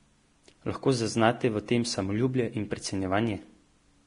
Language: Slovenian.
Lahko zaznate v tem samoljubje in precenjevanje?